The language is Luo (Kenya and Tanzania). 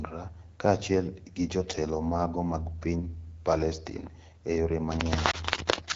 Unrwa kaachiel gi jotelo mago mag piny Plestin e yore mang`eny.